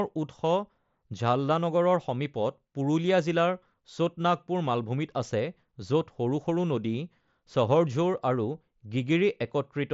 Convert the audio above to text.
উৎস ঝাল্ডা নগৰৰ সমীপত পুৰুলীয়া জিলাৰ চোট নাগপুৰ মালভূমিত আছে, য’ত সৰু সৰু নদী সহৰঝোৰ আৰু গিগিৰি একত্ৰিত